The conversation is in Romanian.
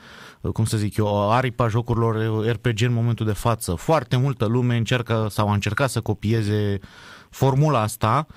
cum să zic eu, aripa jocurilor RPG în momentul de față. Foarte multă lume încearcă sau a încercat să copieze formula asta,